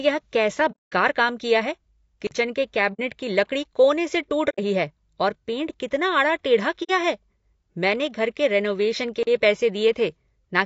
यह कैसा बेकार काम किया है। किचन के कैबिनेट की लकड़ी कोने से टूट रही है और पेंट कितना आड़ा टेढ़ा किया है। मैंने घर के रेनोवेशन के लिए पैसे दिए थे न